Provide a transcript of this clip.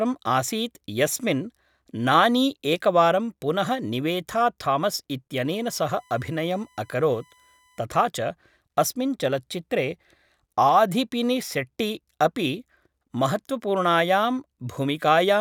आसीत् यस्मिन् नानी एकवारं पुनः निवेथा थामस् इत्यनेन सह अभिनयम् अकरोत्, तथा च अस्मिन् चलच्चित्रे आधिपिनिसेट्टी अपि महत्त्वपूर्णायां भूमिकायां